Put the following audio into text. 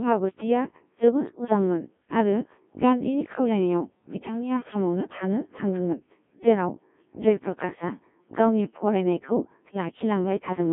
प्रभाबतीआ जोबोद उदांमोन आरो गान्धीनि खावलायनायाव, बिथांनि आश्रमाव थानो थांदोंमोन, जेराव जयप्रकाशआ गावनि फरायनायखौ लाखिलांबाय थादोंमोन।